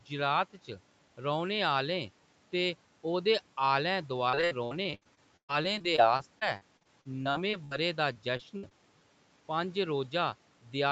गुजरात च रौह्‌‌‌ने आह्‌‌‌लें ते ओह्‌‌‌दे आलै-दुआलै रौह्‌‌‌ने आह्‌‌‌लें दे आस्तै नमें बʼरे दा जशन पंज रोज़ा